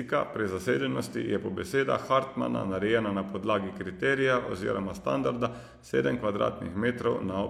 prezasedenosti je po besedah Hartmana narejena na podlagi kriterija oziroma standarda sedem kvadratnih metrov na